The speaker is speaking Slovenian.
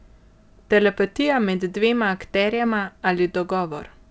Telepatija med dvema akterjema ali dogovor?